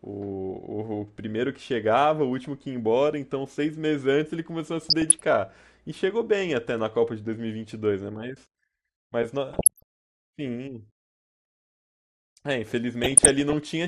o, o, o primeiro que chegava, o último que ia embora. Então, seis meses antes, ele começou a se dedicar. E chegou bem até na Copa de 2022, né? Mas, mas não, sim. É, infelizmente ali não tinha